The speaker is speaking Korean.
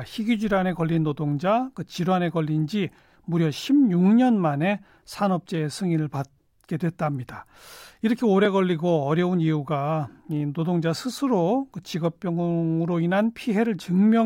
희귀질환에 걸린 노동자 그 질환에 걸린 지 무려 16년 만에 산업재해 승인을 받게 됐답니다. 이렇게 오래 걸리고 어려운 이유가 이 노동자 스스로 그 직업병으로 인한 피해를 증명해야